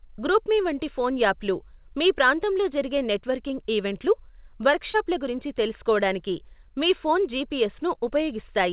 GroupMe వంటి phone యాప్లు మీ ప్రాంతంలో జరిగే నెట్వర్కింగ్ ఈవెంట్లు, వర్కుషాప్ల గురించి తెలుసుకోడానికి మీ ఫోన్ జిపిఎస్ను ఉపయోగిస్తాయి.